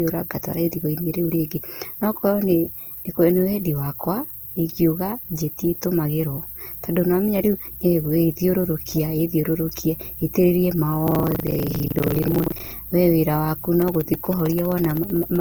ngatwara irigũ-inĩ rĩu rĩngĩ. No okorwo nĩ wendi wakwa ingiuga njeti ĩtũmagĩrwo, tondũ nĩwamenya rĩu ĩgũĩthiũrũrũkia ĩthiũrũrũkie ĩitĩrĩrie mothe ihinda o rĩmwe, we wĩra waku nogũthiĩ kũhoria wona